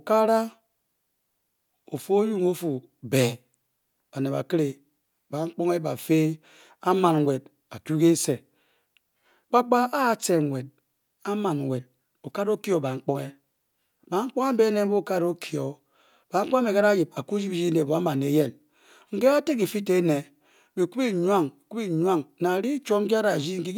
okakaan ofi o-ryu ng o-fa, be be banet bakiri bamkponge bafia-ce nwet okakaro o-kye o bamkponge bamkpong a mbe mbe okakara o-kye o ene mbe ke adayip a-kuryi byirying ne bwan bare eyen nke kantik, kyifi ene byi-ku byi-nwa byi-ku byi-nwa, ne a-ri chwom nkyi a dakyi, nkyi